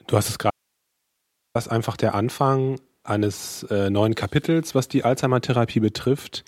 Du hast es gerade das einfach der Anfang eines äh, neuen Kapitels, was die Alzheimer-Therapie betrifft.